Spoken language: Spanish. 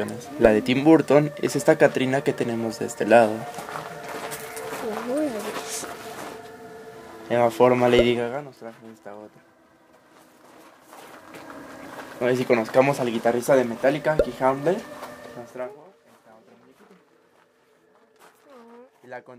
La de Tim Burton es esta Catrina que tenemos de este lado. De la forma Lady Gaga nos trajo esta otra. No sé si conozcamos al guitarrista de Metallica, Key nos trajo esta otra muñequita. Y la